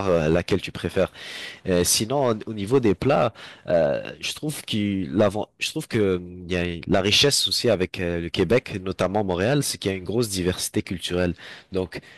euh, laquelle tu préfères. Euh, sinon, au au niveau des plats, euh, je trouve qu'il l'avant- je trouve que hum, il y a la richesse aussi avec euh, le Québec, notamment Montréal, c'est qu'il y a une grosse diversité culturelle. Donc,